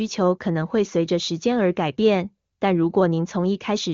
求可能会随着时间而改变，但如果您从一开始